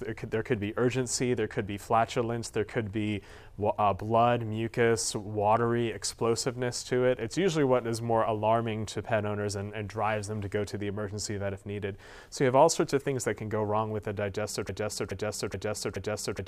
There could, there could be urgency, there could be flatulence, there could be uh, blood, mucus, watery explosiveness to it. It's usually what is more alarming to pet owners and, and drives them to go to the emergency vet if needed. So you have all sorts of things that can go wrong with the digestive try